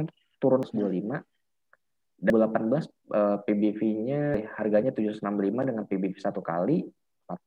turun Hmm dan 2018 eh, PBV-nya sorry harganya 765 dengan PBV satu kali 840